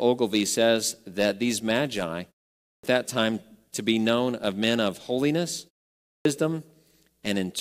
Ogilvie, says that these magi at that time to be known of men of holiness, wisdom, and